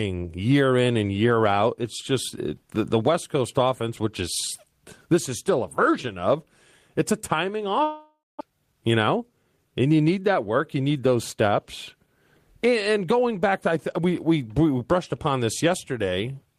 thing year in and year out, it's just it, the, the West Coast offense, which is this is still a version of, it's a timing offense, you know, and you need that work, you need those steps. And, going back to, I th- we, we, we brushed upon this yesterday